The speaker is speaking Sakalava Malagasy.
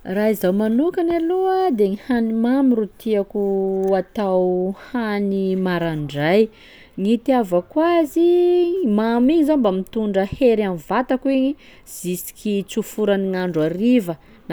Raha izaho manokany aloha de gny hany mamy ro tiako atao hany marandray, gny itiavako azy mamy igny zao mba mitondra hery amy vatako igny jusky tsy ho foran'gn'andro hariva,